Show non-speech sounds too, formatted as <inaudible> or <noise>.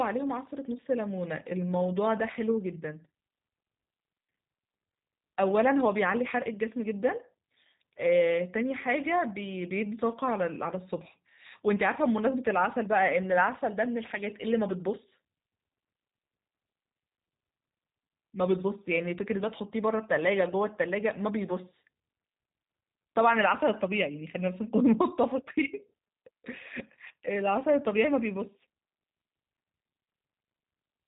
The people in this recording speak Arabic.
وعليهم عصرة نص ليمونة الموضوع ده حلو جدا أولا هو بيعلي حرق الجسم جدا آه، تاني حاجة بي- بيدي طاقة على ال- على الصبح وانت عارفة بمناسبة العسل بقى إن العسل ده من الحاجات اللي ما بتبص ما بتبص يعني فكرة بقى تحطيه بره التلاجة جوه التلاجة ما بيبص طبعا العسل الطبيعي يعني خلينا بس نكون <laughs> متفقين العسل الطبيعي ما بيبص